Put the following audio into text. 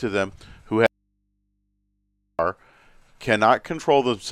to them who has car, cannot control themselves